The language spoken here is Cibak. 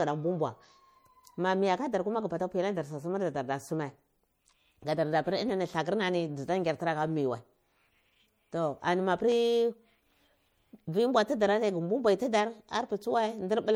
tuga ma mwi aka dartsuwai gu bata viwalladar sursume darda suma kadar nda mpir inini dlakur dari ndzi ta ngeri tura aka mi wai to mapir vir mbwa mbwa tudar aidi ghu mbwai tudar tsuwai